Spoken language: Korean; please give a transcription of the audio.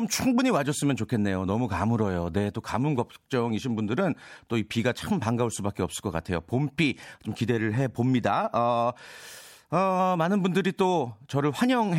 충분히 와줬으면 좋겠네요. 너무 가물어요. 네, 또 가뭄 걱정이신 분들은 또 이 비가 참 반가울 수밖에 없을 것 같아요. 봄비 좀 기대를 해 봅니다. 어. 어, 많은 분들이 또 저를 환영해